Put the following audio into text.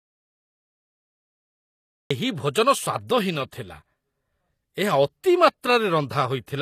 ଏହି ଭୋଜନ ସ୍ଵାଦହୀନ ଥିଲା। ଏହା ଅତିମାତ୍ରାରେ ରନ୍ଧା ହୋଇଥିଲା